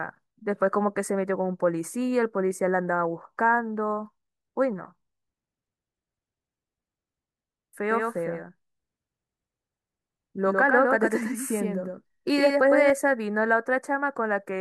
Después como que se metió con un policía, el policía la andaba buscando. Uy, no. Feo, feo. Loca, loca, te estoy diciendo. Y después de esa vino la otra chama con la que